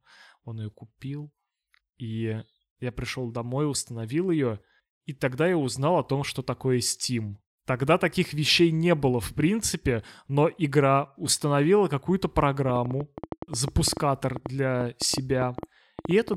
Он ее купил. И я пришел домой, установил ее, и тогда я узнал о том, что такое Steam. Тогда таких вещей не было в принципе, но игра установила какую-то программу, запускатор для себя. И этот